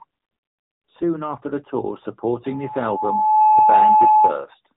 Soon after the tour supporting this album, the band dispersed.